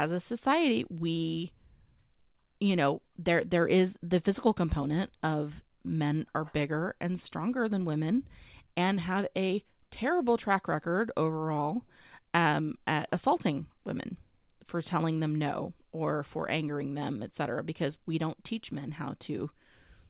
a society, we, you know, there there is the physical component of men are bigger and stronger than women and have a terrible track record overall um, at assaulting women for telling them no or for angering them, etc. Because we don't teach men how to